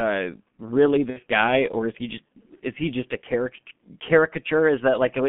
uh, really this guy, or is he just is he just a caric- caricature? Is that like what